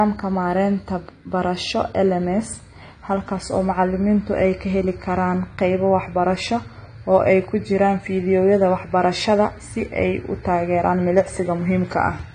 nidaamka maaraynta barasho (LMS) halkaas oo macalimiintu ay ka heli karaan qaybo waxbarasho oo ay ku jiraan fiidiyowyada wax-barashada si ay u taageeraan milicsiga muhiimka ah.